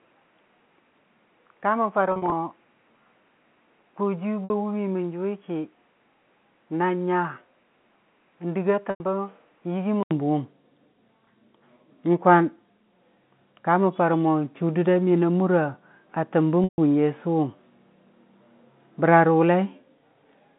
Kamən faurə mo koojiiyu wuminən jʊwi ki na nya dɨga təmbən dɨgiimən bə wʊm, n'kwam karmən farə mon chuu dudda miyən a mura təm bən buu yesʊwʊm, bəra və wʊllai?